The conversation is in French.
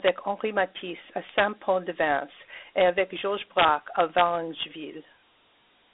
avec Henri Matisse à Saint-Paul-de-Vence et avec Georges Braque à Varengeville.